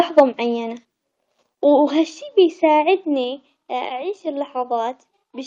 بلحظة معينة، وهالشي بيساعدني أعيش اللحظات